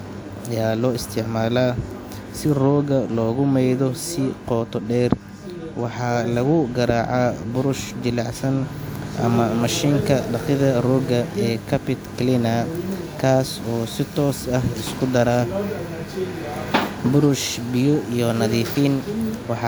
ayaa loo isticmaalaa si roogga loogu maydho si qoto dheer. Waxa lagu garaacaa burush jilicsan ama mashiinka dhaqida roogga ee carpet cleaner, kaas oo si toos ah u isku dara burush, biyo iyo nadiifin. Waxaa